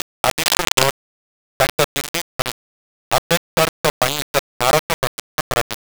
ଆଲିପୁର ରୋଡ୍‌ରେ ତାଙ୍କ ଦିଲ୍ଲୀ ଘରେ ଆମ୍ବେଦକରଙ୍କ ପାଇଁ ଏକ ସ୍ମାରକ ପ୍ରତିଷ୍ଠା କରାଯାଇଥିଲା